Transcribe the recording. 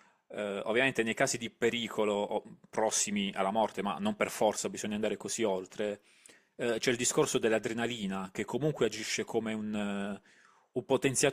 eh, ovviamente nei casi di pericolo o prossimi alla morte, ma non per forza bisogna andare così oltre, eh, c'è il discorso dell'adrenalina che comunque agisce come un, eh, un potenziatore